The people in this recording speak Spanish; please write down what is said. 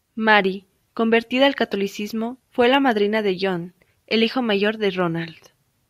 Mary, convertida al catolicismo, fue la madrina de John, el hijo mayor de Ronald.